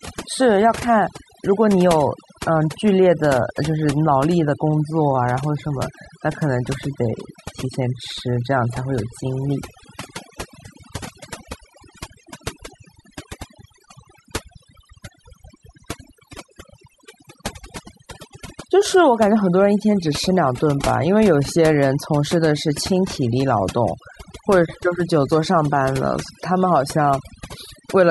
是要看，如果你有嗯剧烈的，就是脑力的工作啊，然后什么，那可能就是得提前吃，这样才会有精力。就是我感觉很多人一天只吃两顿吧，因为有些人从事的是轻体力劳动，或者是就是久坐上班了，他们好像为了